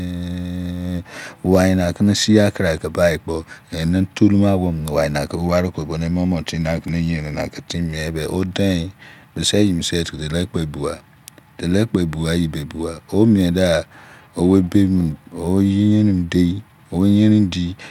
mana kene sii akiraike bai kpi ene to mumu awomene waina kene emumo ke wari ko timi neyeruna ke timiyin be odein bise eyimi6doli kpi ebugha yi be ebugha omie da iwebe mini owoeyeein mini dei